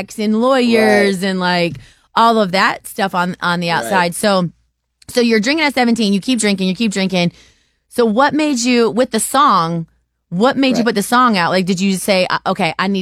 right. and lawyers and like all of that stuff on on the outside. Right. So so you're drinking at 17, you keep drinking, you keep drinking. So what made you with the song? What made right. you put the song out? Like did you say uh, okay, I need